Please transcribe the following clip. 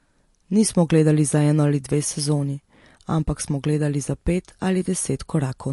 Nismo gledali za eno ali dve sezoni, ampak smo gledali za pet ali deset korakov